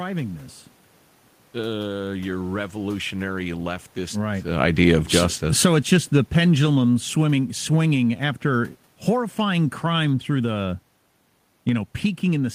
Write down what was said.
driving this? Uh, your revolutionary leftist right. Uh, idea of justice. So, so it's just the pendulum swimming, swinging after horrifying crime through the, you know, peaking in the